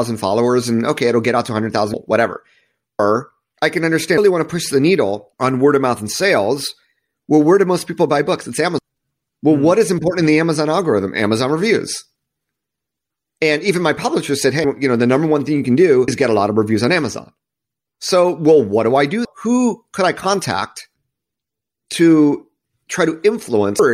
followers and okay, it'll get out to 100,000 people, whatever. Or I can understand really want to push the needle on word of mouth and sales, well, where do most people buy books? It's Amazon. Well, mm-hmm. what is important in the Amazon algorithm? Amazon reviews. And even my publisher said, hey, want, you know, the number one thing you can do is get a lot of reviews on Amazon. So, well, what do I do who could I contact to try to influence encourage